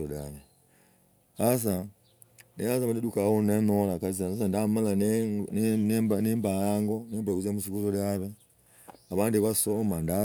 sasa ndali ndakadukaho ninyokatsa ndamanya sa nimbaa ango nimbeko musigulu dae abandi basoma